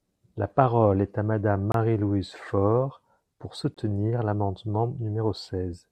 La parole est à Madame Marie-Louise Fort, pour soutenir l’amendement numéro seize.